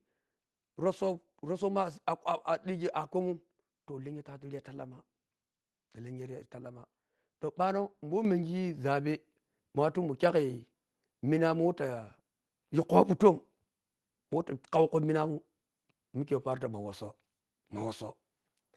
rosso, rossama aɗi akomun toh lenya ta watu riya tallama ɗan lenya riya tallama ɗan lenya riya tallama mɓo mengiyi zabe mawatu mu kwagi minamun who ta yi koputon whota kau ku minamun mike tayi paro ta ma wasso, ma wasso